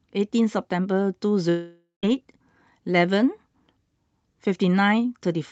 eighteen September two zero eight eleven fifty nine thirty